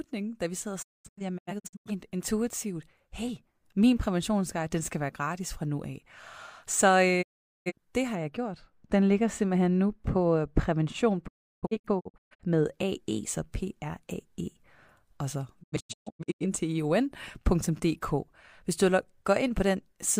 beslutning, da vi sad og snakkede. Jeg mærkede sådan rent intuitivt, hey, min præventionsguide, den skal være gratis fra nu af. Så øh, det har jeg gjort. Den ligger simpelthen nu på øh, prævention.dk med AE, så P-R-A-E altså vention, e vention.dk. Hvis du går ind på den side,